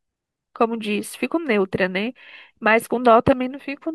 como diz, fico neutra, né? Mas com dó também não fico,